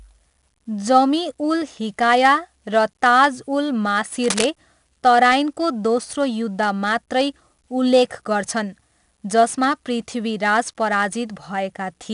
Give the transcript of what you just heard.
जमी उल हिकाया र ताज उल मासिरले तराइनको दोस्रो युद्ध मात्रै उल्लेख गर्छन्, जसमा पृथ्वीराज पराजित भएका थिए।